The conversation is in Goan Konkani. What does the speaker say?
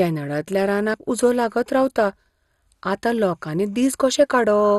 कॅनडांतल्या रानांक उजो लागत रावता, आतां लोकांनी दीस कशे काडप?